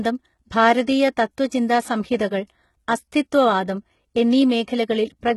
ഭാരതീയ തത്വചിന്താസംഹിതകൾ അസ്ഥിത്വവാദം എന്നീ മേഖലകളിൽ